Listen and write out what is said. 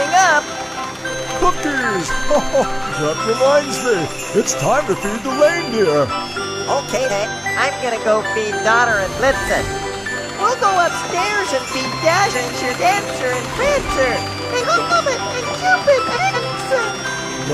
up. Cookies! that reminds me. It's time to feed the reindeer. Okay, I'm gonna go feed Donner and Blitzen. We'll go upstairs and feed Dasher and Dancer and Prancer and Comet and Cupid and Vixen.